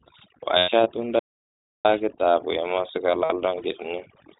washatundoik pagit ab wemo si kolal dongit nyun